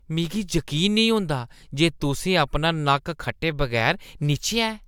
मिगी जकीन नेईं होंदा जे तुसें अपना नक्क खट्टे बगैर निच्छेआ ऐ।